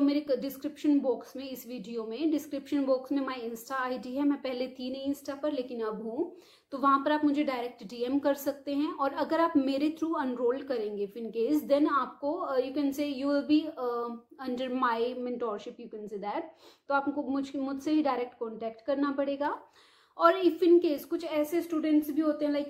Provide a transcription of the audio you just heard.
मेरे description box में इस वीडियो में डिस्क्रिप्शन बॉक्स में माय इंस्टा आईडी है मैं पहले थी नहीं इंस्टा पर लेकिन अब हूँ तो वहाँ पर आप मुझे डायरेक्ट डीएम कर सकते हैं और अगर आप मेरे थ्रू अनरोल करेंगे इन केस देन आपको you can say you will be under my mentorship you can say that तो आपको मुझ मुझसे ही डायरेक्ट कॉन्टैक्ट करना पड़ेगा और इफ़ इन केस कुछ ऐसे स्टूडेंट्स भी होते हैं लाइक